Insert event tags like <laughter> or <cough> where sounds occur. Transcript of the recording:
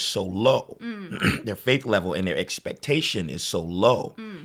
so low. Mm. <clears throat> their faith level and their expectation is so low mm.